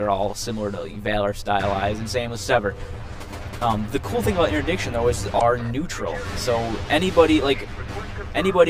are all similar to Valor stylized, and same with Sever. Um, the cool thing about Interdiction though is all are neutral, so anybody like anybody